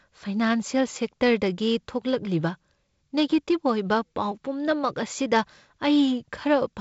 financial ꯁꯦꯛꯇꯔꯗꯒꯤ ꯊꯣꯛꯂꯛꯂꯤꯕ ꯅꯦꯒꯦꯇꯤꯕ ꯑꯣꯏꯕ ꯄꯥꯎ ꯄꯨꯝꯅꯃꯛ ꯑꯁꯤꯗ ꯑꯩ ꯈꯔ